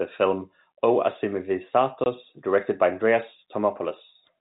the film "O Asymvivastos", directed by Andreas Thomopoulos.